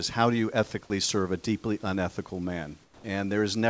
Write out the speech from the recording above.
is how do you ethically serve a deeply unethical man? And there is never